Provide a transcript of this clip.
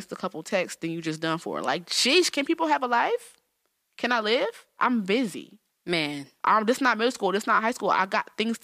a couple texts, then you just done for. Like, sheesh, can people have a life? Can I live? I'm busy. Man, I'm. Um, this not middle school. This not high school. I got things